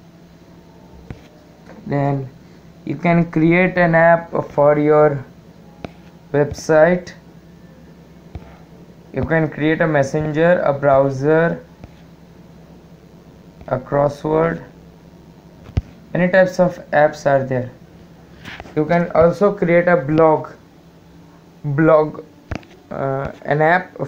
then you can create an app for your website you can create a messenger a browser a crossword any types of apps are there you can also create a blog blog uh, an app